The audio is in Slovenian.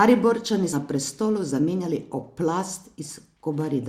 Mariborčani na prestolu zamenjali Oplast iz Kobarida.